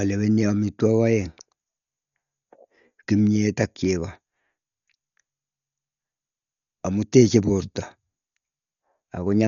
aleweni amitwok aeng kimyet ak chego. Amu teche porta ako